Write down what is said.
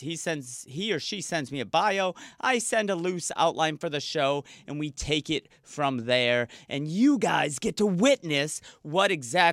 sends, he or she sends me a bio. I send a loose outline for the show and we take it from there. And you guys get to witness what exactly